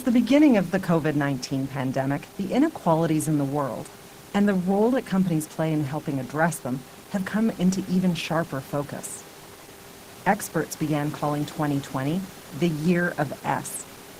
the beginning of the COVID 19 pandemic, the inequalities in the world and the role that companies play in helping address them have come into even sharper focus. Experts began calling 2020 the year of S.